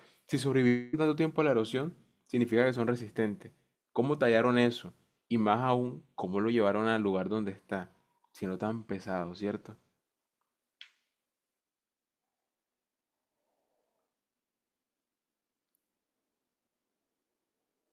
si sobrevivieron tanto tiempo a la erosión, significa que son resistentes. ¿Cómo tallaron eso? Y más aún, ¿cómo lo llevaron al lugar donde está? Siendo tan pesado, ¿cierto?